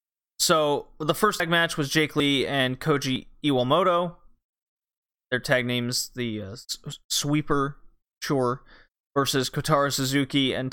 So the first tag match was Jake Lee and Koji Iwamoto. Their tag names the uh, S- Sweeper Sure versus Kotaro Suzuki and